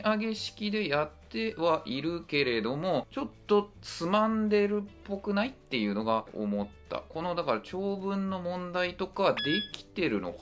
上げ式でやってはいるけれども、ちょっとつまんでるっぽくないっていうのが思ったこのだから長文の問題とかできてるのか